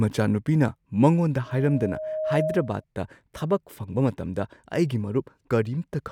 ꯃꯆꯥꯅꯨꯄꯤꯅ ꯃꯉꯣꯟꯗ ꯍꯥꯏꯔꯝꯗꯅ ꯍꯥꯏꯗ꯭ꯔꯕꯥꯗꯇꯥ ꯊꯕꯛ ꯐꯪꯕ ꯃꯇꯝꯗ ꯑꯩꯒꯤ ꯃꯔꯨꯞ ꯀꯔꯤꯝꯇ